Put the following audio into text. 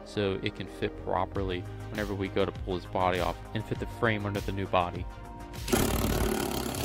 so it can fit properly whenever we go to pull his body off and fit the frame under the new body.